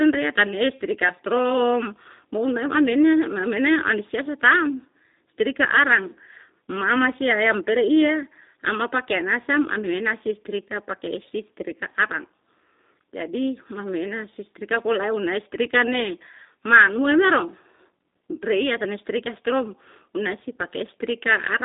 reya tanei istrika strom, mo ne'ma amyen yo ma mene anusaisa tam, istrika arang mamsiya yampereiye ama pakeyanasam amemena si istrika pake'e si istrika arang. Jadi mame ena si istrika pulae unae istrika ne, manue me ro, reiya tanei istrika strom, unaesi pake istrika